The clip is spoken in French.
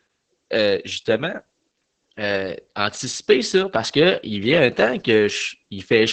justement, anticiper ça parce qu'il vient un temps que il fait